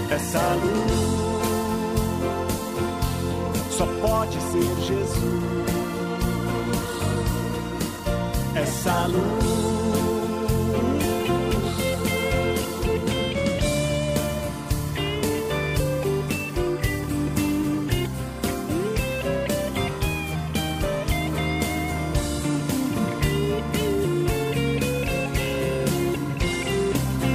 Essa luz só pode ser Jesus. Essa luz